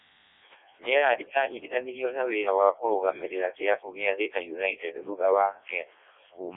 Gerrard anyitithanirio na wĩra wa kũrũgamĩrĩra kĩrabu kia Thika United thutha wake kuuma